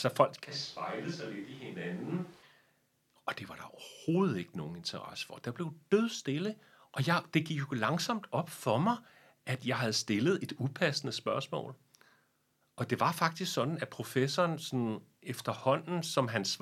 folk kan spejle sig lidt i hinanden og det var der overhovedet ikke nogen interesse for. Der blev død stille, og jeg, det gik jo langsomt op for mig, at jeg havde stillet et upassende spørgsmål. Og det var faktisk sådan, at professoren sådan efterhånden, som han